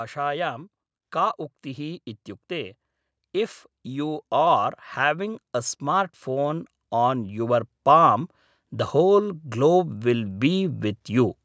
आङ्ग्लभाषायां का उक्तिः इत्युक्ते if you are having a smart phone on your palm the whole globe will be with U